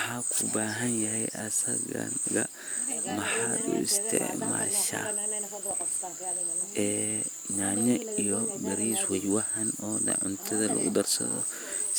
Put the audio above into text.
ku badan yahay aasaggaaga, maxaad u isticmaashaa, ee nyanya iyo bariis weeye waaxan, onaa cuntaada lagu darsado,